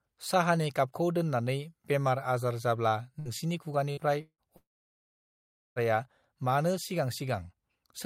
साहानि खापखौ दोन्नानै बेमार आजार जाब्ला नोंसिनि खुगानिफ्रय बाथ्राया मानो सिगां सिगां सर